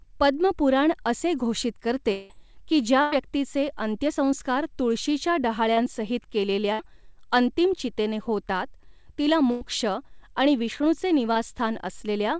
पद्म पुराण असे घोषित करते की ज्या व्यक्तीचे अंत्यसंस्कार तुळशीच्या डहाळ्यांसहित केलेल्या अंतिम चितेने होतात तिला मोक्ष आणि विष्णूचे निवासस्थान असलेल्या